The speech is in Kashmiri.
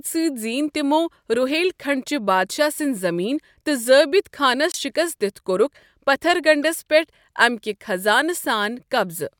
سٕتۍ زینۍ تِمو٘ روہیل كھنڈ چہِ بادشاہ سٕنزِ زمینہٕ تہٕ ضٲبط خانس شِكست دِتھ كورُكھ پتھر گڈھس پیٹھ امِكہِ خزانہٕ سان قبضہٕ ۔